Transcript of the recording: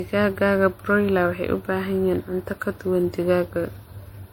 Digaagga broiler waxay u baahan yihiin cunto ka duwan digaagga broiler.